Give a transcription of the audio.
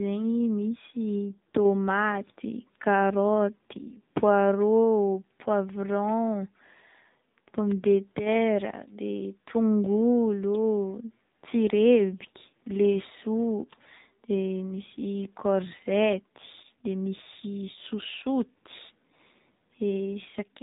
zegny: misy tomaty, karoty, poireau, poivron pomme de terre, de tongolo o, tsirebiky, laisoa, de misy corgety, de misy sosoty, de